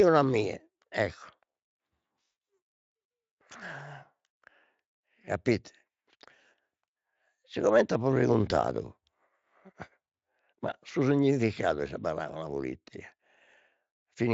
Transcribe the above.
e una a mie ecco capito. Sicomente apo preguntadu ma su significadu 'e sa paraula politica fina